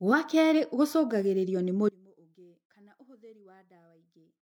Gwa-kerĩ gũcungagĩrĩrio nĩ mũrimũ